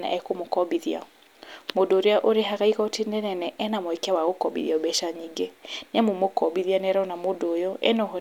akũmũkombithia, mũndũ ũrĩa ũrĩhaga igoti inene, ena mũeke wa gũkombithio mbeca nyingĩ, nĩ amu mũkombithia nĩ arona mũndũ ũyũ ena ũhoti